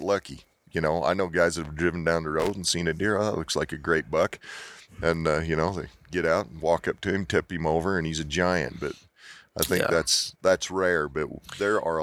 lucky. You know, I know guys that have driven down the road and seen a deer. Oh, that looks like a great buck, and uh, you know they get out and walk up to him, tip him over, and he's a giant. But I think yeah. that's that's rare, but there are a